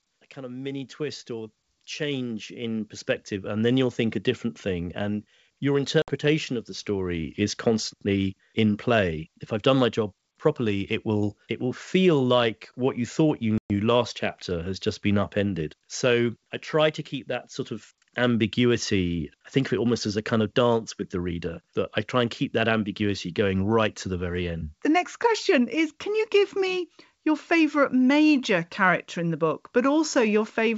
a kind of mini twist or change in perspective, and then you'll think a different thing. And your interpretation of the story is constantly in play. If I've done my job properly, it will it will feel like what you thought you knew last chapter has just been upended. So I try to keep that sort of ambiguity. I think of it almost as a kind of dance with the reader, that I try and keep that ambiguity going right to the very end. The next question is can you give me your favourite major character in the book, but also your favourite